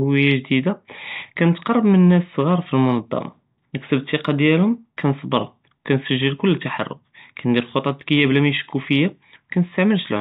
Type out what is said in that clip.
הויה ג'דידה, קנטערף עלא נאס סג'אר פאלמונד'מה, נקסב ת'קה דיאלום, קנצר וקנסת'جيل קול ת'חרכ, קנדיר חכת ד'כיה בלא מישקו פיה, מנסתעמלש